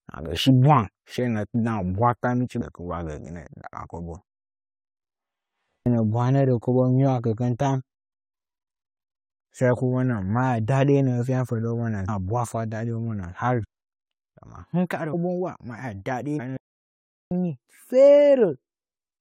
hɨna gɚ shin bwang nɚɚ tina bwa tammich gɚgɚnɚjwa gɚtɨnɚ dɨ kobo naa bwana rɚ kobon nyiawakɚkin ta sai kobon ɗaɗe nɚɚ fan fɚdɚ ungɚn bwa fa maya dadeunɚgɚn ha ndama hɨn ka rɚ koban wa maya dade faganɚ ni fere